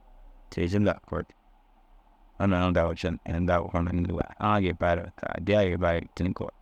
te- i jillar koore unnu ini daa wošinindirigaa amma gii fara ru ka addiya gii